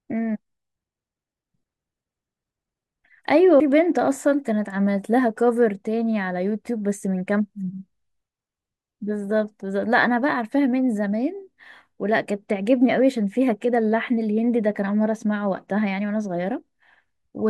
امم أيوة في بنت أصلا كانت عملت لها كفر تاني على يوتيوب بس من كام سنة. بالظبط بالظبط. لا أنا بقى عارفاها من زمان ولا كانت تعجبني قوي عشان فيها كده اللحن الهندي ده كان أول مرة أسمعه وقتها يعني وأنا صغيرة وهي